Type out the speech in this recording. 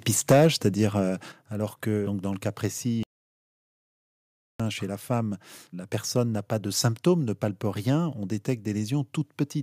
dépistage, c'est-à-dire alors que dans le cas précis, sein chez la femme, la personne n'a pas de symptômes, ne palpe rien, on détecte des lésions toutes petites.